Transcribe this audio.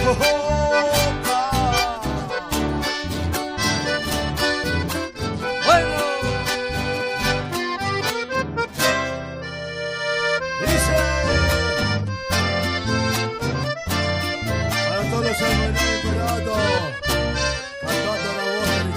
¡Oh, oh, oh.